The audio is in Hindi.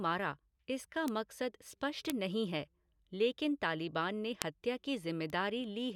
मारा, इसका मकसद स्पष्ट नहीं है, लेकिन तालिबान ने हत्या की ज़िम्मेदारी ली